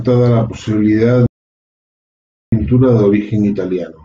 la posibilidad pintura de origen italiano.